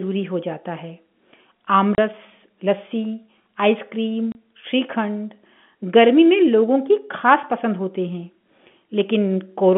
ज़रूरी हो जाता है आमरस लस्सी आइसक्रीम श्रीखंड गर्मी में लोगों की खास पसंद होते हैं लेकिन कोरोना